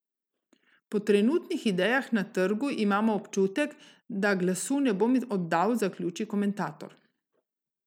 Po trenutnih idejah na trgu imam občutek, da glasu ne bom oddal, zaključi komentator.